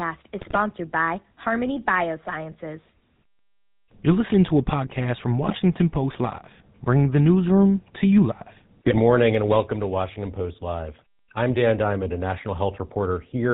is sponsored by Harmony Biosciences. You're listening to a podcast from Washington Post Live, bringing the newsroom to you live. Good morning and welcome to Washington Post Live. I'm Dan Diamond, a national health reporter here